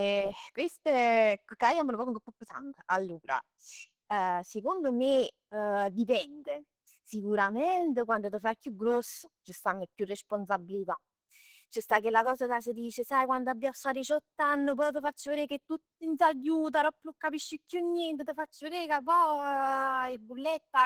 chest è, cà jamm nu poc ngopp 'o pesant. Allora, sicondo me dipende. Sicuramente quann t'faje chiù gruoss c'stanno tante responsabilità. C' sta chella cosa ca s'dice. Sai quann abbià 'a fa diciott'ann poi ti faccio verè che è tutto in sagliut, aropp nun capisc chiù nient. T' facc verè ca poj 'e bullett, 'a